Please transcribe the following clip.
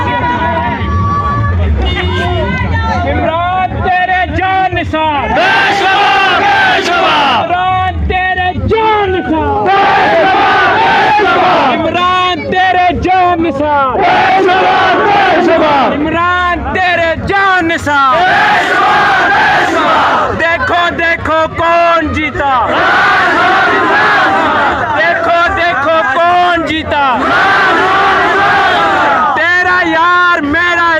جان نسار دیکھو دیکھو کون جیتا دیکھو دیکھو کون جیتا